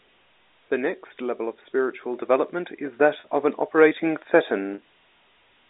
The next level of spiritual development is that of an Operating Thetan.